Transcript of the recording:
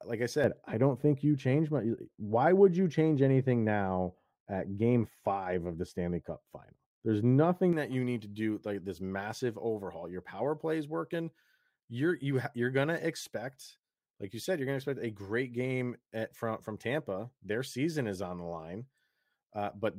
like I said, I don't think you change much. Why would you change anything now at Game Five of the Stanley Cup Final? There's nothing that you need to do like this massive overhaul. Your power play is working you're you you're gonna expect, like you said, you're gonna expect a great game at, from from Tampa. Their season is on the line. Uh, but